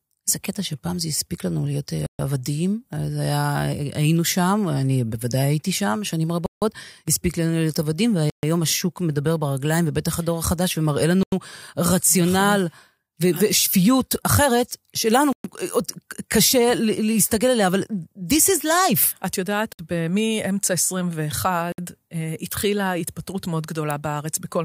זה קטע שפעם זה הספיק לנו להיות אה, עבדים, זה היה, היינו שם, אני בוודאי הייתי שם שנים רבות, הספיק לנו להיות עבדים, והיום השוק מדבר ברגליים, ובטח הדור החדש, ומראה לנו רציונל. נכון. ו- ושפיות אחרת, שלנו עוד קשה להסתגל עליה, אבל this is life. את יודעת, מאמצע 21 אה, התחילה התפטרות מאוד גדולה בארץ בכל